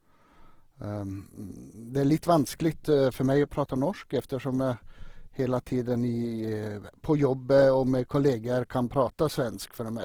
Det er litt vanskelig for meg å prate norsk ettersom jeg hele tiden i ve på jobben og med kolleger kan prate svensk for det